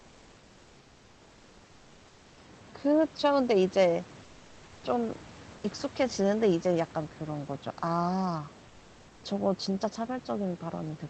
그렇죠. 근데 이제 좀 익숙해지는데 이제 약간 그런 거죠. 아 저거 진짜 차별적인 발언인데